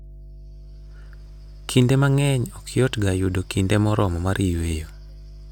Kinde mang'eny, ok yotga yudo kinde moromo mar yueyo.